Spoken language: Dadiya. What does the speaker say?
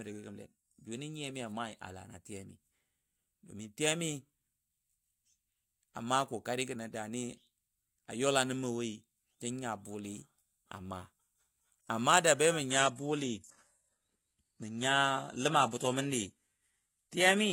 rage gəm le jʊni nyiya mi amai ala wa tiyamii domin tiyami a maa kokari gəno dani a youla nə mə waidishin nya bʊlii amma da bamə nya bʊli mə nya ləma buto məndi tiyami